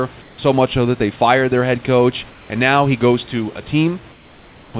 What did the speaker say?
so much so that they fired their head coach. And now he goes to a team with